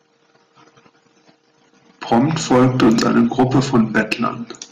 Prompt folgte uns eine Gruppe von Bettlern.